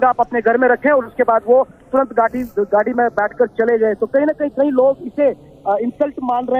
आप अपने घर में रखें और उसके बाद वो तुरंत गाड़ी गाड़ी में बैठकर चले गए तो कहीं ना कहीं कई लोग इसे इंसल्ट मान रहे